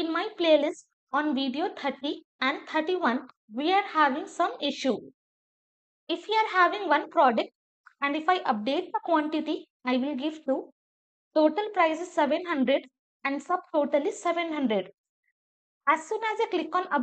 in my playlist on video 30 and 31, we are having some issue. If we are having one product and if I update the quantity, I will give 2. Total price is 700 and subtotal is 700. As soon as I click on